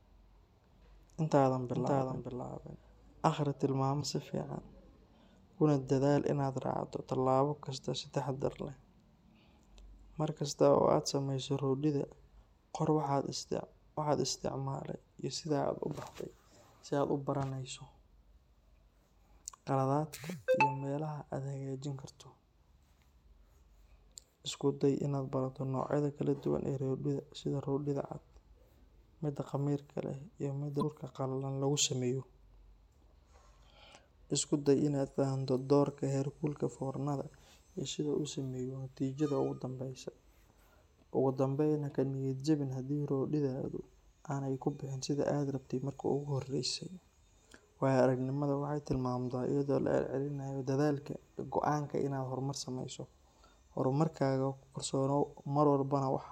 Intaadan bilaabin, akhri tilmaamaha si fiican, kuna dadaal inaad raacdo tallaabo kasta si taxaddar leh. Mar kasta oo aad samayso roodhida, qor waxa aad isticmaalay iyo sida ay u baxday si aad u baranayso khaladaadkaaga iyo meelaha aad hagaajin karto. Isku day inaad barato noocyada kala duwan ee roodhida sida roodhida cad, midda khamiirka leh, iyo midda burka qallalan lagu sameeyo. Isku day inaad fahanto doorka heerkulka foornada iyo sida uu u saameeyo natiijada ugu dambeysa. Ugu dambeyn, ha ka niyad jabin haddii roodhidaadu aanay ku bixin sidii aad rabtay markii ugu horeysay. Waayo-aragnimadu waxay timaadaa iyadoo la celcelinayo dadaalka iyo go’aanka ah inaad horumar sameyso. Horumarkaaga ku kalsoonow, mar walbana wax